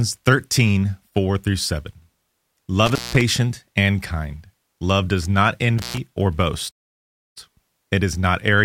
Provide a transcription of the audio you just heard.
13, 4 through 7. Love patient and kind. Love does not envy or boast. It is not